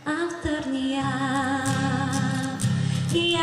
автор не я, не я,